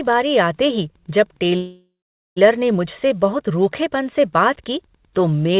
बारी आते ही जब टेलर ने मुझसे बहुत रूखेपन से बात की तो मेरे